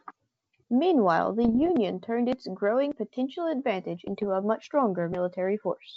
Meanwhile, the Union turned its growing potential advantage into a much stronger military force.